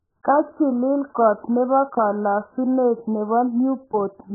kachilil Koot nepo kalasunet nepo Newport